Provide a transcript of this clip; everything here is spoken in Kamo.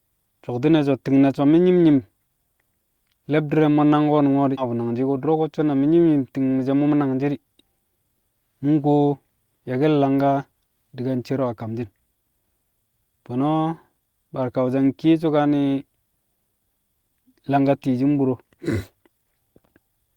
So̱kti̱ne̱ so̱ ti̱ng na so̱ mi̱ nyi̱m nyi̱m le̱bdi̱r re̱ mo̱ nang wu̱ ko̱nu̱n o̱ di̱, bu̱ nangji̱ ko̱, du̱ro̱ ko̱ so̱ ti̱ng mi̱ so̱ mu̱ nangshi̱ di̱. Mu̱ nkuwo ye̱ke̱l langa di̱ ka ncero a kamshi̱n. Fo̱no̱ bar Kausa nkiye so̱kane̱ langa ti̱i̱ shi̱ mburo.